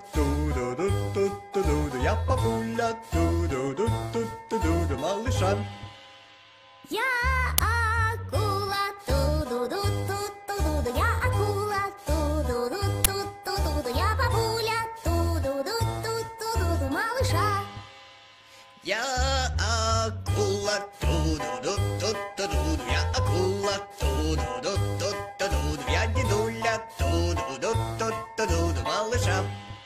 ту-ду-ду, ту-ду-ду, я папуля, ту-ду-ду, ту-ду-ду, малыша. Я акула, ту-ду-ду, ту-ду-ду, я акула, ту-ду-ду, ту-ду-ду, я папуля, ту-ду-ду, ту-ду-ду, малыша. Я акула, ту-ду-ду, ту ду малыша